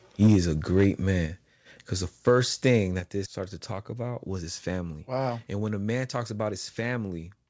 He is a great man. Because the first thing that this started to talk about was his family. Wow. And when a man talks about his family,